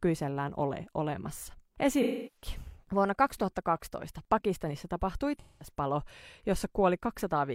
nykyisellään ole olemassa. Esimerkki. Vuonna 2012 Pakistanissa tapahtui tehdaspalo, jossa kuoli 250